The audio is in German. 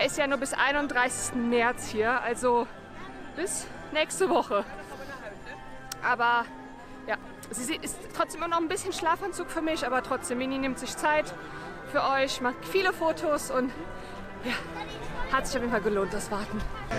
ist ja nur bis 31. März hier, also bis nächste Woche. Aber ja, sie ist trotzdem immer noch ein bisschen Schlafanzug für mich, aber trotzdem, Mini nimmt sich Zeit für euch, macht viele Fotos und ja, hat sich auf jeden Fall gelohnt, das Warten.